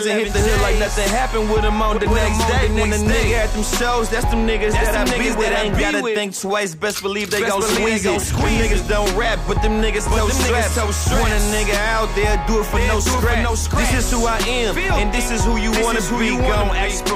And hit the hood like nothing happened with them on the next day. When the nigga at them shows, that's them niggas that I be with. Ain't gotta think twice, best believe they gon' squeeze it. Them niggas don't rap, but them niggas so strapped. When a nigga out there, do it for no scrap. This is who I am, and this is who you wanna be. Gon' ask